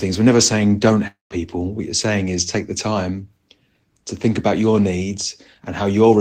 things. We're never saying don't people. What you're saying is take the time to think about your needs and how you're